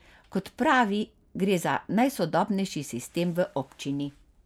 Kot pravi, gre za najsodobnejši sistem v občini.